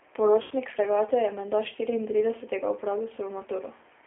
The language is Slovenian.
Poročnik fregate je menda štiriintridesetega opravil svojo maturo.